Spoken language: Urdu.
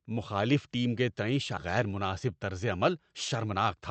مخالف ٹیم کے تئیں شائقین غیر مناسب طرز عمل شرمناک تھا۔